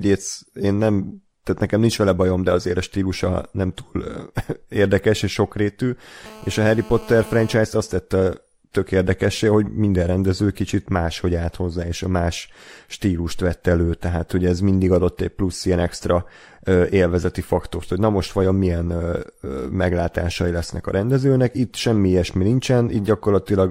Yates, én nem tehát nekem nincs vele bajom, de azért a stílusa nem túl érdekes és sokrétű, és a Harry Potter franchise azt tette tök érdekessé, hogy minden rendező kicsit máshogy állt hozzá, és a más stílust vett elő, tehát hogy ez mindig adott egy plusz ilyen extra ö, élvezeti faktort, hogy na most vajon milyen ö, ö, meglátásai lesznek a rendezőnek, itt semmi ilyesmi nincsen, itt gyakorlatilag